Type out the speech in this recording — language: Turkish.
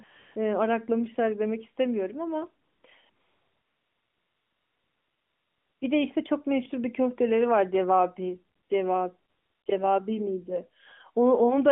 e, araklamışlar demek istemiyorum ama bir de işte çok meşhur bir köfteleri var cevabi cevap cevabi miydi? Onu, onu